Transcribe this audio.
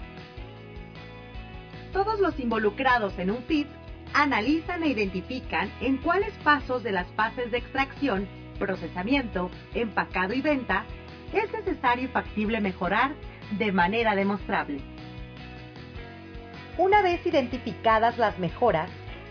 Todos los involucrados en un PIB analizan e identifican en cuáles pasos de las fases de extracción, procesamiento, empacado y venta es necesario y factible mejorar de manera demostrable. Una vez identificadas las mejoras,